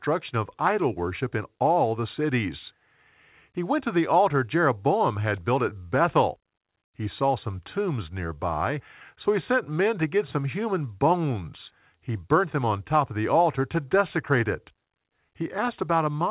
destruction of idol worship in all the cities. He went to the altar Jeroboam had built at Bethel. He saw some tombs nearby, so he sent men to get some human bones. He burnt them on top of the altar to desecrate it. He asked about a